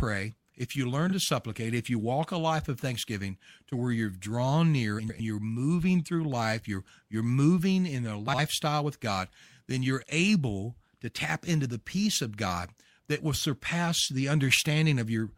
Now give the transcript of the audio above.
pray, if you learn to supplicate, if you walk a life of thanksgiving to where you're drawn near and you're moving through life, you're you're moving in a lifestyle with God, then you're able to tap into the peace of God that will surpass the understanding of your